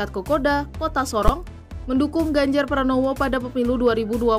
Kokoda, Kota Sorong, mendukung Ganjar Pranowo pada pemilu 2024